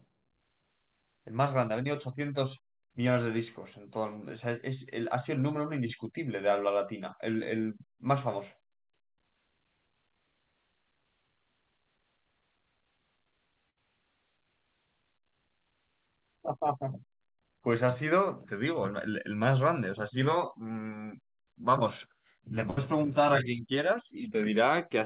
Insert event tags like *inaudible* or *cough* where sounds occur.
el más grande. Ha vendido ochocientos millones de discos en todo el mundo. O sea, es el- ha sido el número uno indiscutible de habla latina, el, el más famoso. *laughs* Pues ha sido, te digo, el, el más grande. O sea, ha sido, mm, vamos, le puedes preguntar a quien quieras y te dirá que ha